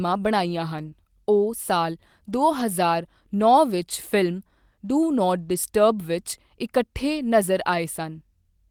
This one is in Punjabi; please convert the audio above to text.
ਬਣਾਈਆਂ ਹਨ, ਉਹ ਸਾਲ ਦੋ ਹਜ਼ਾਰ ਨੌਂ ਵਿੱਚ ਫ਼ਿਲਮ, ਡੋ ਨੋਟ ਡਿਸਟਰਬ ਵਿੱਚ ਇਕੱਠੇ ਨਜ਼ਰ ਆਏ ਸਨ